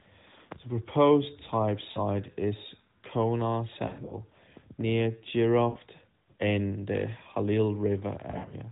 The proposed type site is Konar Sandal, near Jiroft in the Halil River area.